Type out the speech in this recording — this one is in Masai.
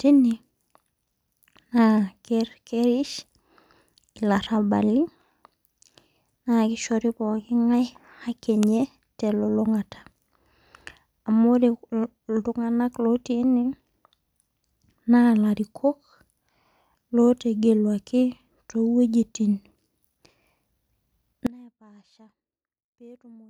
ene naa kerish ilarbali naa kishori pookin haki enye te lolong'ata amu ore iltung'ana oti ene naa ilarikook lotegeluaki too wejitin petumoki